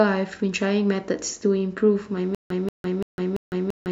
I've been trying methods to improve my